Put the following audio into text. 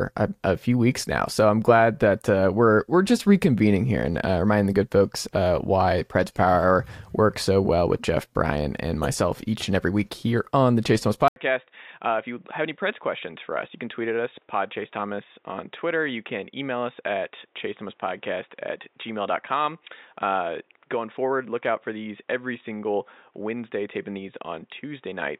a, a few weeks now. So I'm glad that uh, we're we're just reconvening here and uh, reminding the good folks uh, why Pred's Power works so well with Jeff, Bryan, and myself each and every week here on the Chase Thomas podcast. Uh, if you have any Pred's questions for us, you can tweet at us, pod Chase Thomas on Twitter. You can email us at chase thomas podcast at gmail.com. Uh, going forward, look out for these every single Wednesday, taping these on Tuesday nights.